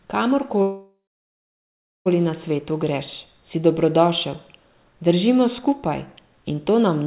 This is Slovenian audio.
Kamor koli na svetu greš, si dobrodošel, držimo skupaj, in to nam